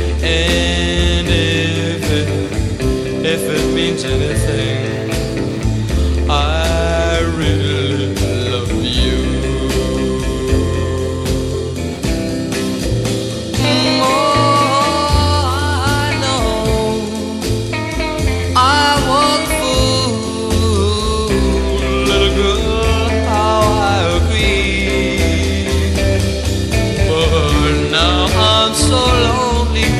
And if it, if it means anything.